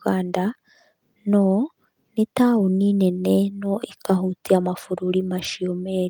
Uganda, no nĩ taũni nene no ĩkahutia mabũrũri macio merĩ.